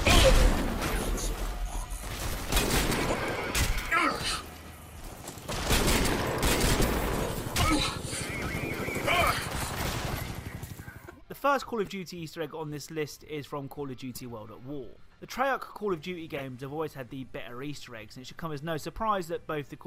first Call of Duty Easter egg on this list is from Call of Duty World at War. The Treyarch Call of Duty games have always had the better Easter eggs, and it should come as no surprise that both the Call